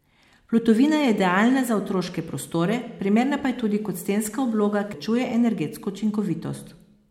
Plutovina je idealna za otroške prostore, primerna pa je tudi kot stenska obloga, povečuje energetsko učinkovitost.